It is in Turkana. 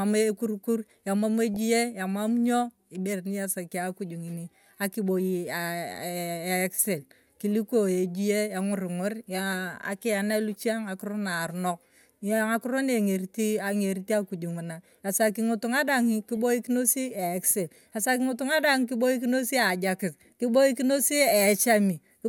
ememu ekurikur, emam ejie, emam ny. o ibere nyiesaki akuj ng’ini akiboi aa ee ekisii kiliko ejie, eng’oring’or ee akiyania luche ng’akoro na aranok ng’akoro naeng’erite angeriti akuj ng’una, esaki ng’itung’a daang kibokinosi eekisil esaki ng’itung’a daang kiboikinos ajokis, kiboikis echami,